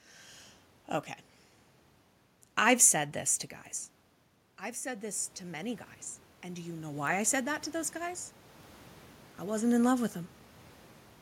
Okay. I've said this to guys. I've said this to many guys. And do you know why I said that to those guys? I wasn't in love with them.